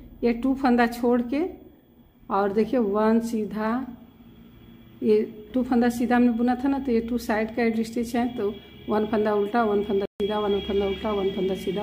ये टू फंदा छोड़ के और देखिए वन सीधा ये टू फंदा सीधा हमने बुना था ना तो ये टू साइड का एड स्टिच है तो वन फंदा उल्टा वन फंदा सीधा वन फंदा उल्टा वन फंदा सीधा